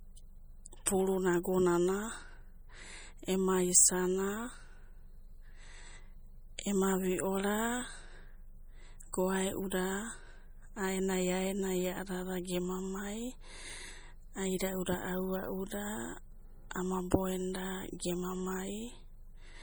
pururna agonana, ema isana, ema viora, goaeda aenai aenai gemamai aida'uda, aua'uda ama boenida ema'mai